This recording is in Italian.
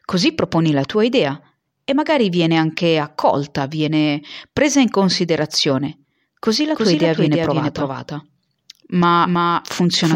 Così proponi la tua idea e magari viene anche accolta, viene presa in considerazione. Così la tua idea viene provata. Ma funziona